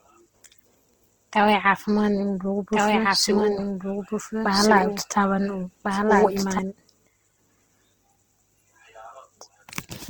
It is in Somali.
dawa cafimaad in lagu bufiyo si u bahalaha ee tatawanin u uimanin.